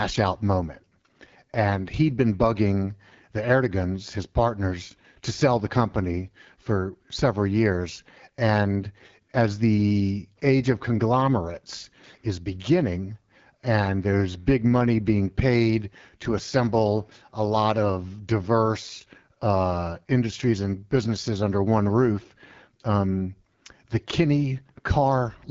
out moment, and he'd been bugging the Erteguns, his partners, to sell the company for several years, and as the age of conglomerates is beginning and there's big money being paid to assemble a lot of diverse uh, industries and businesses under one roof, um, the Kinney car